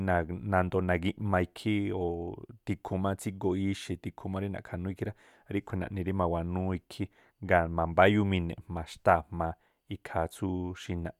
náa̱ nandoo nagi̱ꞌma ikhí o̱ tikhuu má tsígoo ixi̱ tikhu má rí naꞌkha̱nú ikhí rá, ríꞌkhui̱ naꞌni ri mawanúú ikhí. Gaa̱ manbáyúmine̱ꞌ ma̱xtáa̱ jma̱a ikhaa tsú xinaꞌ.